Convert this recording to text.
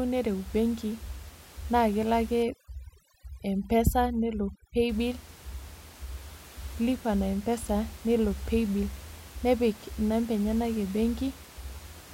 nereu benki, naa kelo ake M-PESA, nelo pay bill, lipa na m-pesa, nelo pay bill, nepik inamba enyanak ebenki,